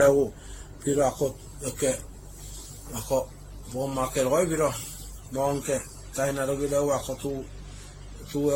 taina